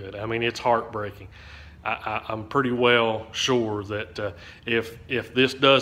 good. I mean, it's heartbreaking. I, am pretty well sure that uh, if if this does